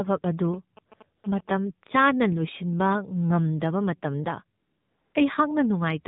ꯊꯕꯛ ꯑꯗꯨ ꯃꯇꯝꯆꯥꯅ ꯂꯣꯏꯁꯤꯟꯕ ꯉꯝꯗꯕ ꯃꯇꯝꯗ ꯑꯩꯍꯥꯛꯅ ꯅꯨꯡꯉꯥꯏꯇꯕ